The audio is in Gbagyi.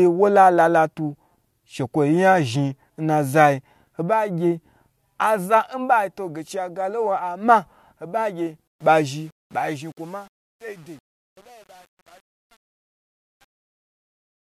wo la shekwoyi laa la tu zhin ina aza yi aza inba toi nigai chiya gaba in wo ho ba gye ba zhi ba zhi kwo ma dai dai, ho ba ga ba zhi ba zhi inwu na bai da gbma intugena